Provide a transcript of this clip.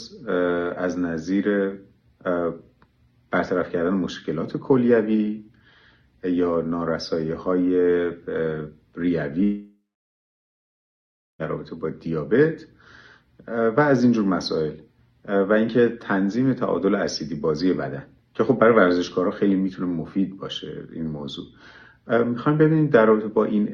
از نظیر برطرف کردن مشکلات کلیوی یا نارسایی های ریوی رابطه با دیابت و از اینجور مسائل و اینکه تنظیم تعادل اسیدی بازی بدن که خب برای ورزشکارا خیلی میتونه مفید باشه این موضوع میخوام ببینیم در رابطه با این